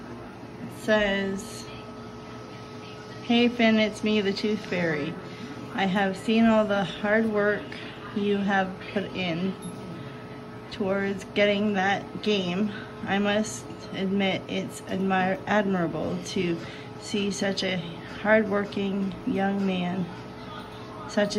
says, Hey Finn, it's me, the Tooth Fairy. I have seen all the hard work you have put in towards getting that game. I must admit it's admir admirable to see such a hardworking young man such